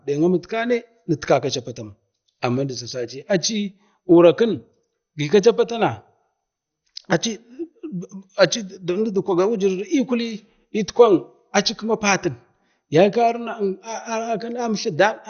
aci urakin gi kaci apatana aci aci nudukwago wujiri i kuli aci kima patin yai kari na aci əmtle